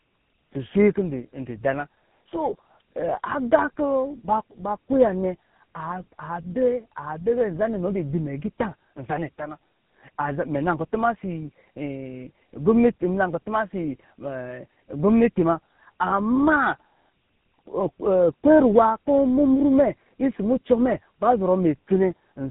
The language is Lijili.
Susei kɔ ndu dana so aga kɔ ba kwa ya nɛ abɛ inɔ dudɔ mɛ asita nzanɛ tuna mɛ nakutuma ɔsɔ gomneti-gomneti ma ama kwayariwa kɔ mmumru mɛ, mucɔ mɛ ba zɔrɔ mɛ itsi nɛ nza